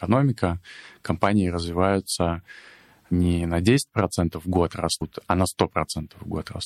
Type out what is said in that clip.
экономика, компании развиваются не на 10% в год растут, а на 100% в год